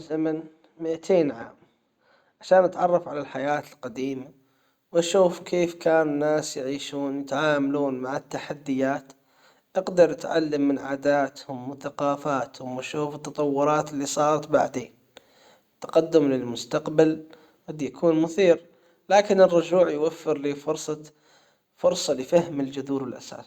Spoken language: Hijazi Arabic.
بالزمن مائتين عام عشان أتعرف على الحياة القديمة واشوف كيف كان ناس يعيشون يتعاملون مع التحديات. اقدر تعلم من عاداتهم وثقافاتهم وأشوف التطورات اللي صارت بعدين تقدم للمستقبل قد يكون مثير لكن الرجوع يوفرلي فرصة فرصة لفهم الجذور الاساس